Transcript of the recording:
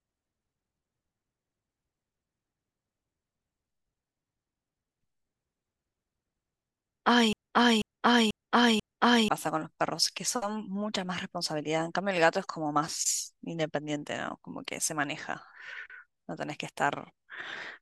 Ay, pasa con los perros, que son mucha más responsabilidad. En cambio, el gato es como más independiente, ¿no? Como que se maneja. No tenés que estar,